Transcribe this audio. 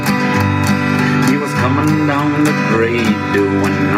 He was coming down the grade doing